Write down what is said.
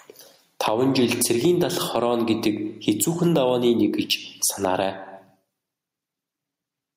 Таван жил цэргийн талх хорооно гэдэг хэцүүхэн давааны нэг гэж санаарай.